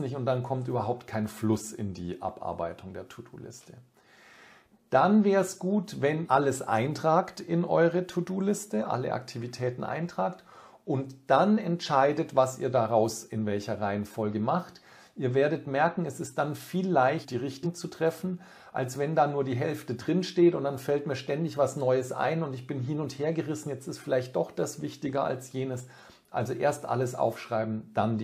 nicht und dann kommt überhaupt kein Fluss in die Abarbeitung der To-Do-Liste. Dann wäre es gut, wenn alles eintragt in eure To-Do-Liste, alle Aktivitäten eintragt und dann entscheidet, was ihr daraus in welcher Reihenfolge macht. Ihr werdet merken, es ist dann viel leichter, die richtige zu treffen, als wenn da nur die Hälfte drin steht und dann fällt mir ständig was Neues ein und ich bin hin und her gerissen. Jetzt ist vielleicht doch das wichtiger als jenes. Also erst alles aufschreiben, dann die